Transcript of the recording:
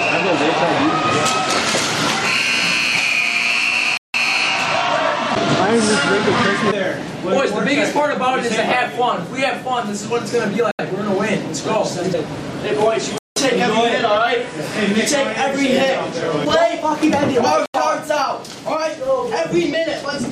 just drinking there. Boys, the biggest part about it is to have fun. If we have fun, this is what it's going to be like. We're going to win. Let's go. Hey boys, you take every hit, alright? You take every hit. Play fucking Andy. Our hearts out. Alright? Every minute. Let's